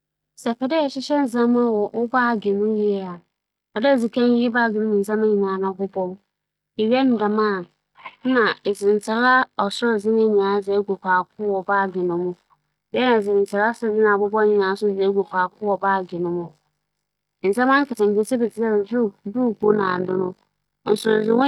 Sɛ epɛ dɛ ehyehyɛ adze bi wͻ "bag" bi mu yie papaapa a, ma otwar dɛ eyɛ nye dɛ, onnyi dɛ esaw adze no na edze hyɛ mu kortsee mbom ͻwͻ dɛ iyiyi no nkorkor na atar biara ibeyi no ebobͻw na ehwɛ dɛ edze akɛse no nyinara bogu ase na abobͻw ketsewa no dze akͻ sor, ͻba no dɛm a wo ndzɛmba no nyinara bͻkͻ wo "bag" no mu